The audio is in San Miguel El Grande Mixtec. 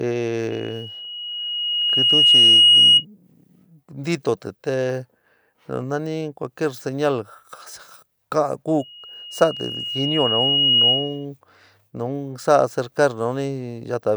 ee kitiún chi ñintiote ta ño ñini, cualquier señal ku salate ñiño ñaun, ñaun ñoo sara cercar vato